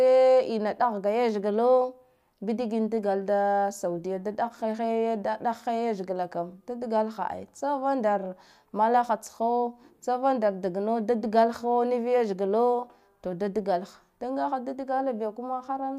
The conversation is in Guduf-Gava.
sai ina ɗahga lethgla bi digin da dgala da saudiya da ɗah ya lethgla kam da dgala ha ai tsa van dara malaho tsha tsa vanda dagno da dgala nau lethgla, to da dgalaha da ngaha da dgala biya kuma har